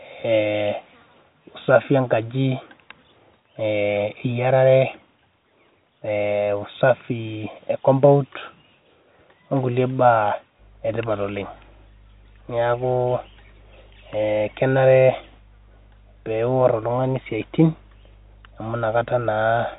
ee usafi enkaji ee eyierare , ee usafi ecompund onkulie baa etipat oleng .Niaku kenare ee peiwor oltungani isiatin amu inakata naa